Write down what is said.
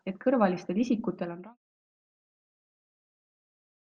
et kõrvalistel isikutel on rangelt keelatud matmispaika siseneda ja seal